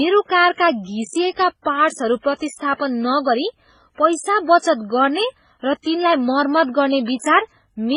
मेरो कारका घिसिएका पार्ट्सहरू प्रतिस्थापन नगरी पैसा बचत गर्ने र तिनलाई मर्मत गर्ने विचार